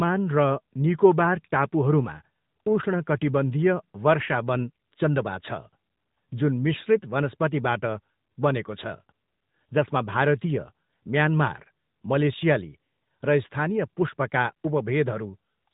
र निकोबार टापुहरूमा उष्णकटिबन्धीय वर्षावन चन्दवा छ, जुन मिश्रित वनस्पतिबाट बनेको छ, जसमा भारतीय, म्यानमार, मलेसियाली र स्थानीय पुष्पका उपभेदहरू